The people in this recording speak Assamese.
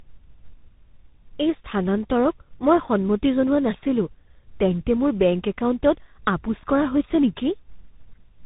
এই স্থানান্তৰক মই সন্মতি জনোৱা নাছিলো। তেন্তে মোৰ বেংক একাউণ্টত আপোচ কৰা হৈছে নেকি?